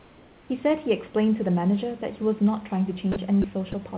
he said he explained to the manager that he was not trying to change any social